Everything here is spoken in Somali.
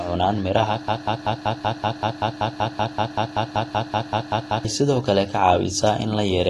cunaan miraha sidoo kale ka caawisaa in la